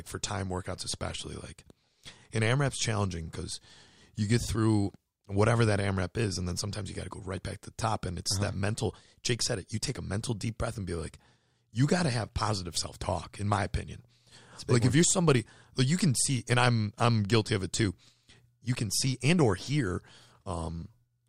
for time workouts, especially like, and AMRAP's challenging because you get through whatever that AMRAP is, and then sometimes you got to go right back to the top. And it's uh-huh. that mental, Jake said it, you take a mental deep breath and be like, you got to have positive self talk, in my opinion. Like one. if you're somebody, like you can see, and I'm I'm guilty of it too. You can see and or hear um,